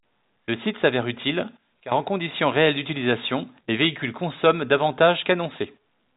Ce site s'avère utile, car en conditions réelles d'utilisation, les véhicules consomment davantage qu'annoncé.